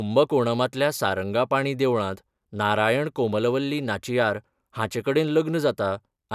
कुंबकोणमांतल्या सारंगापाणी देवळांत नारायण कोमलवल्ली नाचियार हांचेकडेन लग्न जाता